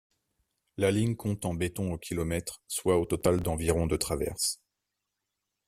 La ligne compte en béton au kilomètre, soit au total d'environ de traverses.